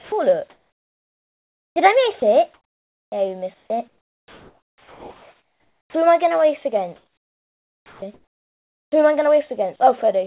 toilet. Did I miss it? Yeah, you missed it. Oh, frick. Who am I going to waste against? Okay. Who am I going to waste against? Oh, Freddy.